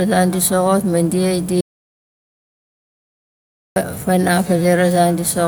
zan di soxot ma dia di wafanaf a zera zan di soxot